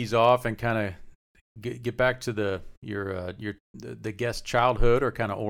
these off and kind of get, get back to the your uh, your the, the guest childhood or kind of